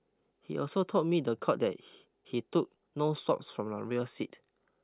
he also told me the court that he he took no swabs from the rear seat